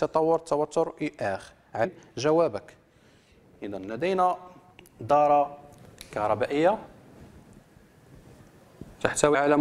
تطور توتر إي آخ علل جوابك إذا لدينا دارة كهربائية تحتوي على